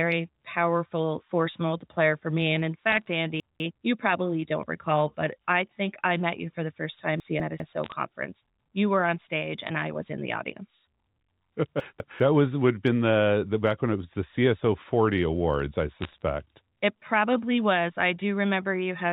very powerful force multiplier for me. And in fact, Andy, you probably don't recall, but I think I met you for the first time at a CSO conference. You were on stage and I was in the audience. that was would have been the the back when it was the CSO 40 awards, I suspect. It probably was. I do remember you had